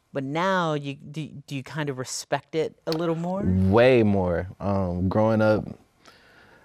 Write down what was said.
But now you do, do you kind of respect it a little more? Way more. Um, growing up,